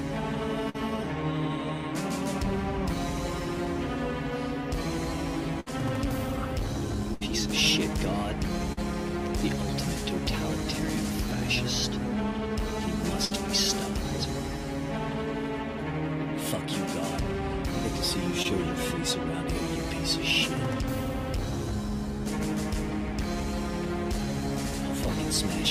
piece of shit god. The ultimate totalitarian fascist. He must be stopped. Fuck you, God. I'd like to see you show your face around here, you piece of shit. I'll fucking smash